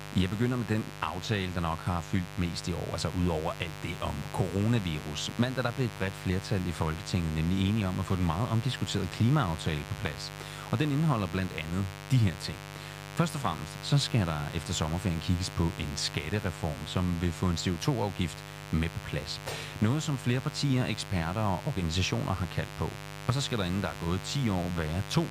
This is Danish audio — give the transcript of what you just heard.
Jeg begynder med den aftale, der nok har fyldt mest i år, altså ud over alt det om coronavirus. Mandag der blev et bredt flertal i Folketinget nemlig enige om at få den meget omdiskuterede klimaaftale på plads. Og den indeholder blandt andet de her ting. Først og fremmest, så skal der efter sommerferien kigges på en skattereform, som vil få en CO2-afgift med på plads. Noget, som flere partier, eksperter og organisationer har kaldt på så skal der inden der er gået 10 år være to